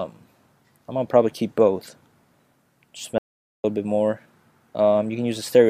I'm going to probably keep both. Just little bit more. Um, you can use the stereo